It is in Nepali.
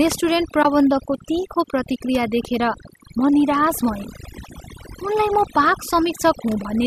रेस्टुरेन्ट प्रबन्धकको तिखो प्रतिक्रिया देखेर म निराश भएँ। उनलाई म पाक समीक्षक हुँ भन्ने